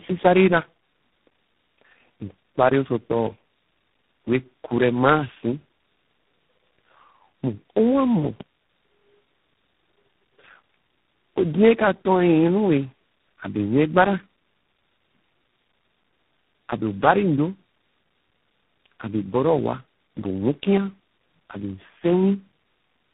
sisari-ra nkpan oso ɔtɔɔ wɛ kurɛ mmasi. Owamɔ oji eka tɔri-rue. Abe onwi egbara, abe obari-ndo, abe ɔbɔrɔ owa, abe onwi okwia. abe nsenwu.